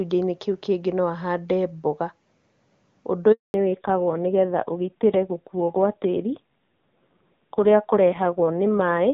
gĩcunjĩini kĩu kĩngĩ noahande mboga, ũndũ nĩwĩkagwo nĩgetha ugitĩre gũkuo gwa tĩri, kũrĩa kũrehagwo nĩ maĩ